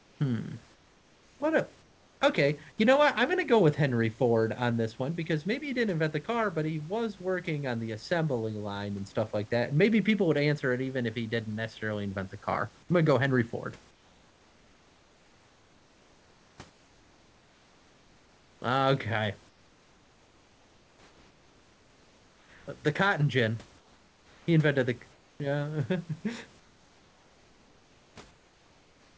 Hmm. What a. Okay, you know what? I'm going to go with Henry Ford on this one because maybe he didn't invent the car, but he was working on the assembly line and stuff like that. Maybe people would answer it even if he didn't necessarily invent the car. I'm going to go Henry Ford. Okay, the cotton gin. He invented the. Yeah.